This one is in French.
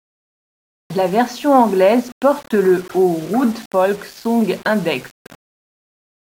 La version anglaise porte le au Roud Folk Song Index.